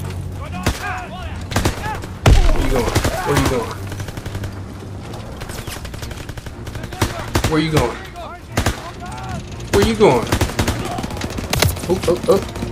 Where you going? Where you going? Where you going? Where you going? Oh, oh, oh.